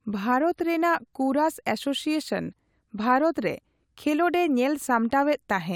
ᱵᱷᱟᱨᱚᱛ ᱨᱮᱱᱟᱜ kurash association Bharat ᱨᱮ ᱠᱷᱮᱞᱚᱸᱰ ᱮ ᱧᱮᱞ ᱥᱟᱢᱴᱟᱣᱮᱫ ᱛᱟᱦᱮᱸ